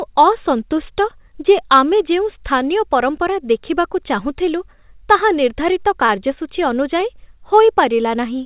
ଅସନ୍ତୁଷ୍ଟ ଯେ ଆମେ ଯେଉଁ ସ୍ଥାନୀୟ ପରମ୍ପରା ଦେଖିବାକୁ ଚାହୁଁଥିଲୁ, ତାହା ନିର୍ଦ୍ଧାରିତ କାର୍ଯ୍ୟସୂଚୀ ଅନୁଯାୟୀ ହୋଇପାରିଲା ନାହିଁ।